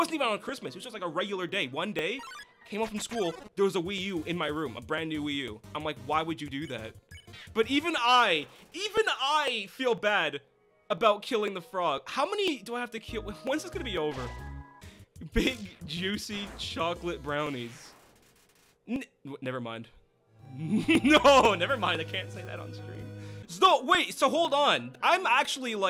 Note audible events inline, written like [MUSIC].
wasn't even on Christmas. It was just like a regular day, one day came up from school, there was a Wii U in my room, a brand new Wii U. I'm like, why would you do that? But even I, even I feel bad about killing the frog. How many do I have to kill? When's [LAUGHS] this gonna be over? Big, juicy chocolate brownies. N never mind. [LAUGHS] no, never mind. I can't say that on stream. So, wait, so hold on. I'm actually